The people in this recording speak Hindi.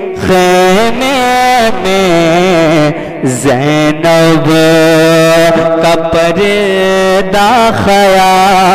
खेमे में जैनब कपर दखयालाया